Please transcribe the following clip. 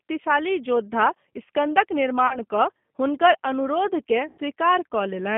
शक्तिशाली योद्धा, स्कन्दक निर्माण कऽ हुनकर अनुरोधकेँ स्वीकार कऽ लेलनि।